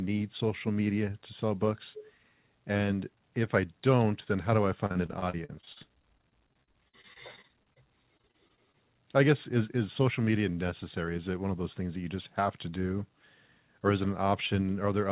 need social media to sell books? And if I don't, then how do I find an audience? I guess is is social media necessary? Is it one of those things that you just have to do, or is it an option? Are there